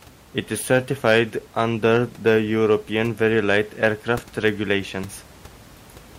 It is certified under the European Very Light Aircraft regulations.